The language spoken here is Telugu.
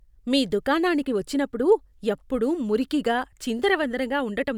మీ దుకాణానికి వచ్చినప్పుడు ఎప్పుడూ మురికిగా, చిందరవందరగా ఉండటంతో